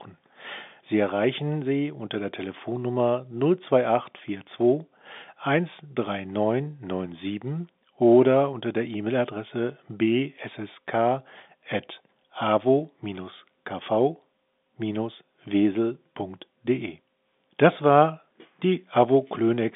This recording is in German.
Sie erreichen sie unter der Telefonnummer 02842 13997 oder unter der E-Mail-Adresse bssk.avo-kv-wesel.de. Das war die AWO Klönecke